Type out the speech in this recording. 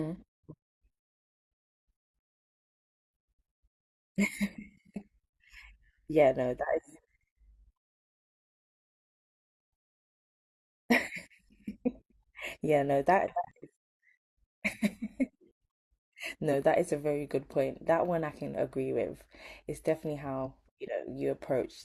Yeah, no, that is. Yeah, no, that No, that is a very good point. That one I can agree with. It's definitely how, you know, you approach